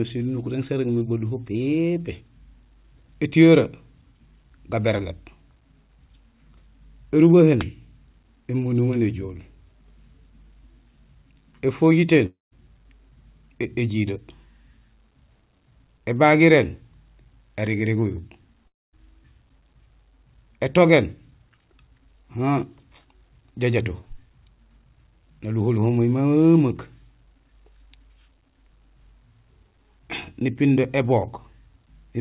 sinukuréén sa régmé baluho pépé: étiyoree gaberlé, érubahéén émunduŋo néjool, éfojitéén éjilee, ébagiréén érigirig uyu, étogéén han jajato; naluho luho may memeek, nipiin do ébook,